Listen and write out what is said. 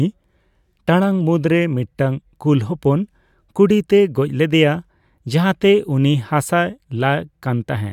ᱴᱟᱲᱟᱝᱢᱩᱫᱽᱨᱮ ᱢᱤᱫᱴᱟᱝ ᱠᱩᱞ ᱦᱚᱯᱚᱱ ᱠᱩᱰᱤ ᱛᱮᱭ ᱜᱚᱡ ᱞᱮᱫᱮᱭᱟ ᱡᱟᱦᱟᱸᱛᱮ ᱩᱱᱤ ᱦᱟᱥᱟᱭ ᱞᱟ ᱠᱟᱱᱛᱟᱦᱮᱸ